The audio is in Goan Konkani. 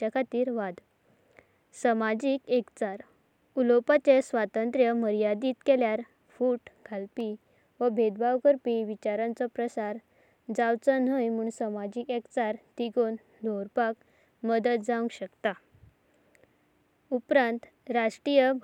ख़ातिरा वाडा। समाजिक एकचर उलओवापाचे स्वतंत्र्य मर्यादिता केल्यारा फुटा। घालापि वा भेदभाव करापि विचारांचो प्रसार जावचो न्हयां। म्हण समाजिक एकचर तीगोवान दावरपाका माजता जावंका शाकता। सश्त्रिय